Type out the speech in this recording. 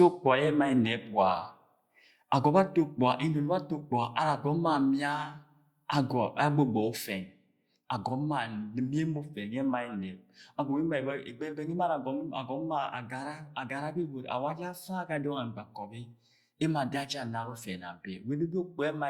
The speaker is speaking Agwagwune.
ukpuga ema ẹnẹp wa agọb ato ukpuga, inum bẹ ato ukpuga ara agọm mọ amia agọd, agbogboi ufẹn, agọm mọ anɉm emo ufẹn yẹ ẹma ẹnẹp, agọm mọ ẹgbẹ bẹng agara be bori awa aja afẹn ga dọng ngbakọbi emo ada ajẹ anara ufẹn abe, wa ẹdudu yu ukpuga ẹma